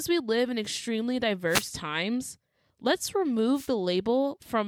we live in extremely diverse times, let's remove the label from